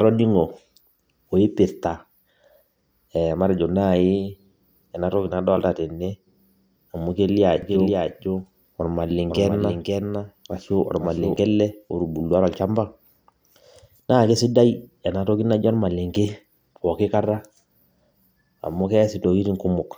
latoning'o entoki oopirta naaji ena toki nadolita tene amu kelio ajo ormalenge ena ashuu ormalenge ele otubulua tolchamba naa keisdai ele toki oji ormalenge amu keeas intokitin kumok